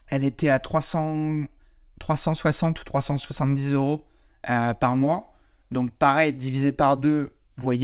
elle était à 300, 360 ou 370 euros euh, par mois. Donc pareil, divisé par deux, vous voyez